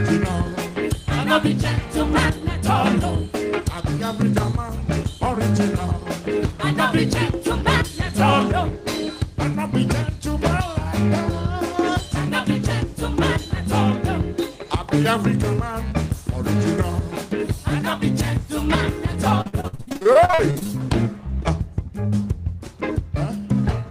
original. I gentleman African man, original. I gentleman I I gentleman African man, original. I gentleman Yeah.